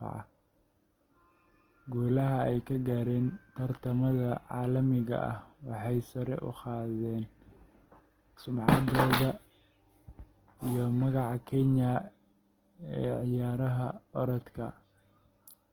anfacaya. Guulaha ay ka gaareen tartamada caalamiga ah waxay sare u qaadeen sumcaddooda iyo magaca Kenya ee ciyaaraha orodka,